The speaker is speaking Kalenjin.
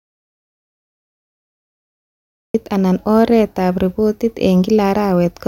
anan oretab repotit eng kila arawet